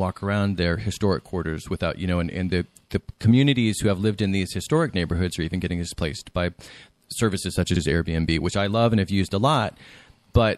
walk around their historic quarters without, you know, and, and the, the communities who have lived in these historic neighborhoods are even getting displaced by services such as Airbnb, which I love and have used a lot, but